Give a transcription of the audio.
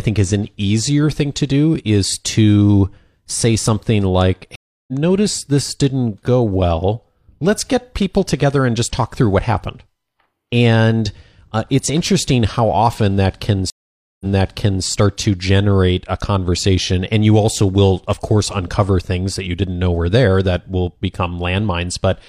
think is an easier thing to do is to say something like, noticed this didn't go well. Let's get people together and just talk through what happened. And uh, it's interesting how often that can start to generate a conversation. And you also will, of course, uncover things that you didn't know were there that will become landmines. But